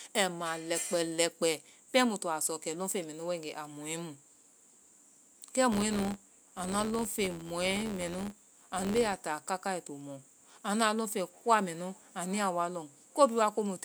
ai ma lɛkpɛ lɛkpɛ pɛn mui toa sɔ kɛ lɔnfen mɛnu waegee, a mɔe mu, kɛ mɔɛ nu, anua lɔnfeŋɛ mɔe mɛnu, anu beeya taa kaka ai to mɔ, anua lɔŋfen kuwa mɛnu anuyaa wa lɔŋ. ko bihi waa komu